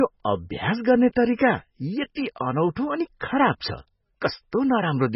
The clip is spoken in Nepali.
यो अभ्यास गर्ने तरिका यति अनौठो अनि खराब छ। कस्तो नराम्रो